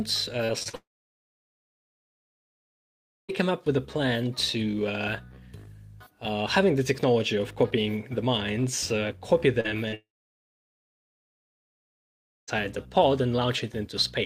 uh, slash come up with a plan to uh, uh, having the technology of copying the minds, uh, copy them inside the pod and launch it into space